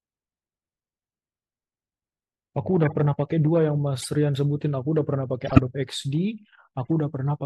Aku udah pernah pakai dua yang Mas Rian sebutin. Aku udah pernah pakai Adobe XD, aku udah pernah